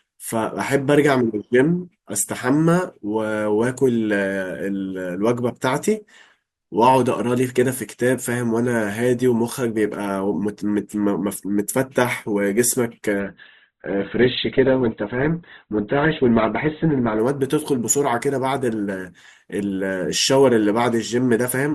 فأحب أرجع من الجيم أستحمى و- وآكل آه، ال- الوجبة بتاعتي واقعد اقرا لي كده في كتاب فاهم وانا هادي ومخك بيبقى مت مت مف- متفتح وجسمك آه، آه، فريش كده وانت فاهم منتعش والمع بحس ان المعلومات بتدخل بسرعة كده بعد ال ال الشاور اللي بعد الجيم ده فاهم